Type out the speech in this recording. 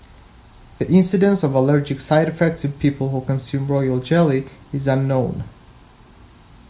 The incidence of allergic side effects in people who consume royal jelly is unknown.